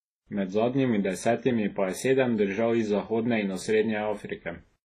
Med zadnjimi desetimi pa je sedem držav iz zahodne in osrednje Afrike.